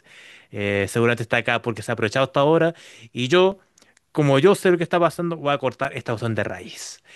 eh, seguramente está acá porque se ha aprovechado hasta ahora, y yo, como yo sé lo que está pasando, voy a cortar esta cuestión de raíz.